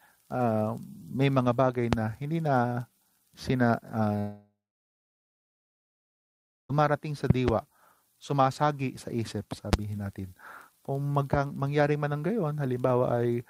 uh, may mga bagay na hindi na sina, uh, dumarating sa diwa, sumasagi sa isip, sabihin natin. Kung magkang, mangyari man ang gayon, halimbawa ay